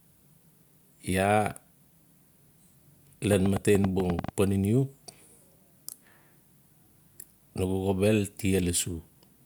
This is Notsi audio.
iaa ian matenbung pananiu. Nugu xobel tia lossu.